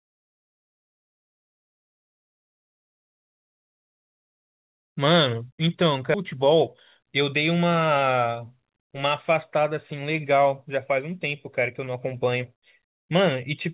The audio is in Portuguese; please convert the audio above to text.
Mano, então, cara, futebol, eu dei uma uma afastada assim legal, já faz um tempo, cara, que eu não acompanho. Mano, e